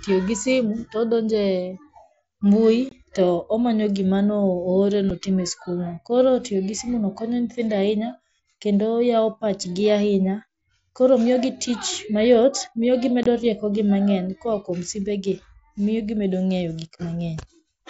gi simu, todonje mbui to, omanyo gimanoore notim e skulno, koro tiyo gi simuno konyo nyithindo ahinya, kendo yawo pachgi ahinya, koro miyogi tich mayot, miyo gimedo riekogi mang'eny koa kwom simbegi miyo ging'eyo gikamng'eny.